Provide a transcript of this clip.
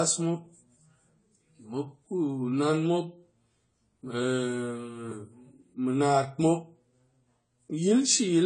mop, mop ku naan mop mɨ naat mop shi yil shi yil